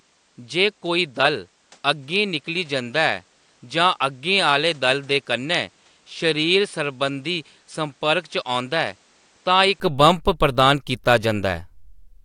जे कोई दल अग्गें निकली जंदा ऐ जां अग्गें आह्‌‌‌ले दल दे कन्नै शरीर सरबंधी संपर्क च औंदा ऐ, तां इक बम्प प्रदान कीता जंदा ऐ।